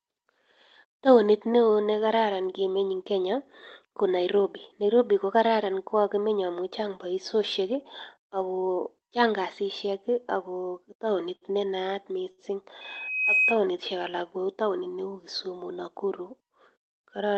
Taonit neoo nekararan kemeny en Kenya ko Niarobi, Nairobi kokarran kokameny amun chang baishoshek, ako chang kasishek, ako taonit nenaat missing ak taoinishek alak kotauinit neu Kisumu Nakuru kokararenen.